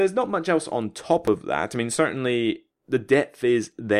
not much else on top of that. I mean, certainly the depth is